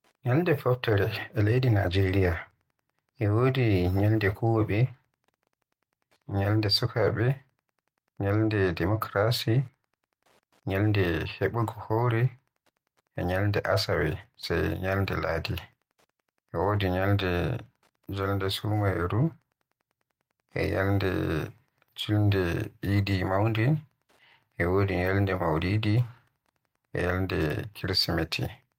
Nyalnde foftere e leydi Najeriya e wodi nyalde kowobe, nyalde sukaabe, nyalde demokrasi, nyalde habugo hore, e nyalde asawe, sai nyalde ladi. E wodi nyalde jolde sumaayeru, e nyalde julnde eid mawnde, e wodi nyalde maulidi, e nyalde kirsimeti.